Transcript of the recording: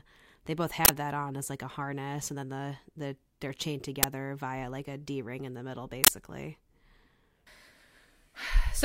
they both have that on as like a harness, and then the the they're chained together via like a D ring in the middle, basically. So